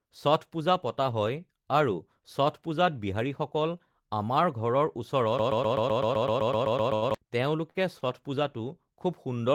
ষঠ পূজা পতা হয় আৰু ষঠ পূজাত বিহাৰীসকল আমাৰ ঘৰৰ ওচৰত তেওঁলোকে ষঠ পূজাটো খুব